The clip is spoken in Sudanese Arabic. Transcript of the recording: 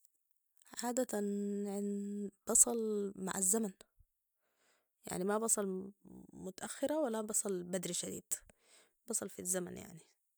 عادةًعن- بصل مع الزمن يعني ما بصل متأخرة ولا بصل بدري شديد بصل في الزمن يعني